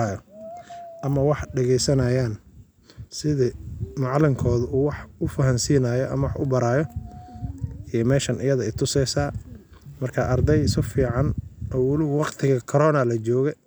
ama wax dageesanayaan sidhii macalinkoodha uu wax ufahasiinaya ama wax ubaraaya ey meshan iyadha tuseeysa. Marka ardey sifican oo waliba waqtiga corona lajooge,